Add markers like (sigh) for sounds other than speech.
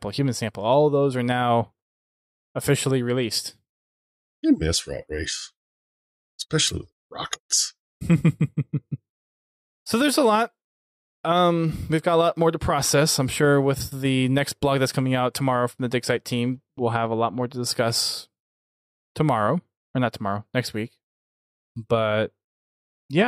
Human sample, all those are now officially released. I miss Rat Race, especially with rockets. (laughs) (laughs) so there's a lot um, we've got a lot more to process. I'm sure with the next blog that's coming out tomorrow from the Digsite team, we'll have a lot more to discuss tomorrow, or not tomorrow, next week. But yeah,